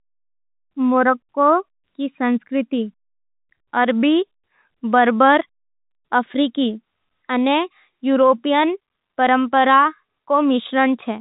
मोरक्को रो संस्कृति अरबी, बर्बर, अफ्रीकी अने यूरोपीय परंपरावां रो मिश्रण छे।